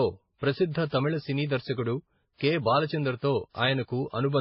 ప్రసిద్ధ తమిళ సినీ దర్శకుడు కె.బాలచందర్ తో ఆయనకు